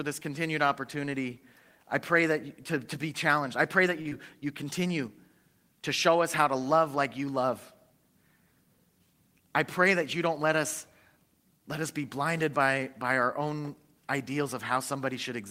this continued opportunity. I pray that you, to, to be challenged. I pray that you, you continue to show us how to love like you love. I pray that you don't let us, let us be blinded by, by our own ideals of how somebody should